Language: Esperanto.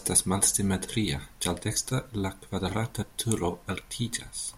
estas malsimetria, ĉar dekstre la kvadrata turo altiĝas.